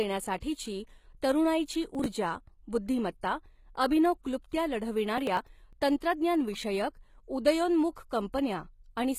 देण्यासाठीची तरुणाईची ऊर्जा, बुद्धिमत्ता, अभिनव क्लृप्त्या लढविणाऱ्या तंत्रज्ञान विषयक उदयोन्मुख कंपन्या आणि